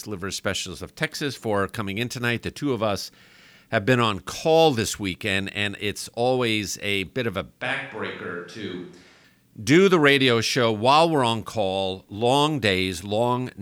Liver Specialists of Texas, for coming in tonight. The two of us have been on call this weekend, and it's always a bit of a backbreaker to do the radio show while we're on call, long days, long